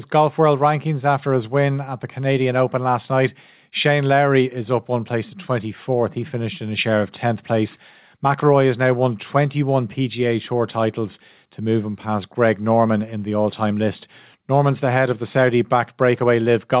Golf World rankings after his win at the Canadian Open last night. Shane Lowry is up one place to 24th. He finished in a share of 10th place. McIlroy has now won 21 PGA Tour titles to move him past Greg Norman in the all time list. Norman's the head of the Saudi backed breakaway LIV Golf